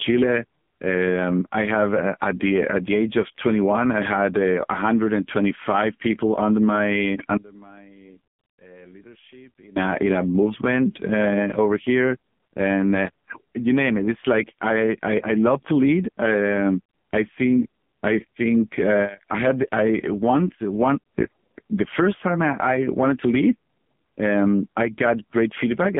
Chile. Um, I have uh, at the at the age of 21, I had uh, 125 people under my under a in a movement uh, over here, and uh, you name it. It's like I I, I love to lead. Um, I think I think uh, I had I want one the first time I, I wanted to lead, um, I got great feedback